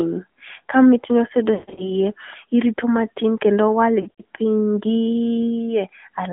piny, ka mitne osedonjo e hiye irito matin kendo owal gi piny gi hiye